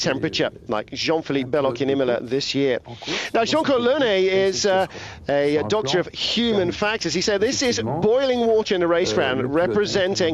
temperature, like Jean-Philippe Belloc in Imola this year. Now, Jean-Claude Launay is uh, a doctor of human factors. He said this is boiling water in the race round, uh, representing